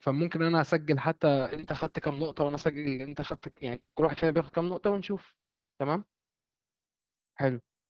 فممكن انا اسجل حتى انت خدت كام نقطة وانا سجل انت خدت يعني كل واحد فينا بياخد كام نقطة ونشوف تمام حلو